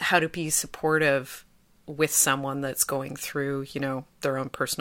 how to be supportive with someone that's going through, you know, their own personal